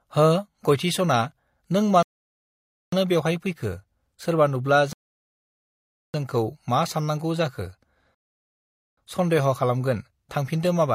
हो गयथि सना नों मानो बेवहाय फैखो सोरबा नुब्ला जोंखौ मा सान्नांगौ जखौ सन्देह खालामगोन थांफिन्दो माबार